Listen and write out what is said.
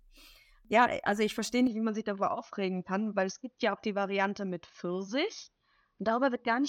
Ja, also ich verstehe nicht, wie man sich darüber aufregen kann, weil es gibt ja auch die Variante mit Pfirsich. Und darüber wird gar nicht